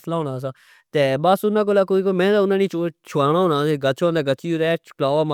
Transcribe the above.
اصحلہ ہونا سا تہ بس میں انا کی چھڑوانا ہونا سا کہ گچھو تہ رہہ وچ کلاوا